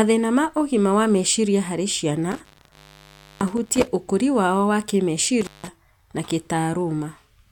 Mathĩna ma ũgima wa meciria harĩ ciana ũkũri wao wa kĩĩmeciria na kĩtaaruma.